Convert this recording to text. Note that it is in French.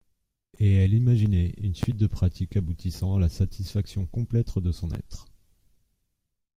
Et elle imaginait une suite de pratiques aboutissant à la satisfaction complète de son être.